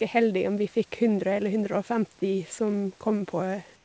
heldig om vi fikk hundre eller hundre og femti som kom på